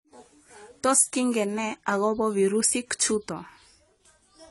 tos kingen ne akobo virusik chuto?